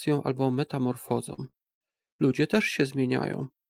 albo metamorfozą. Ludzie też się zmieniają.